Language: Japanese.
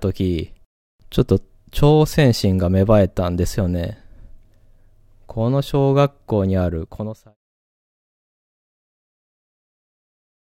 時、ちょっと挑戦心が芽生えたんですよね。この小学校にあるこの最遊記の本、自分が読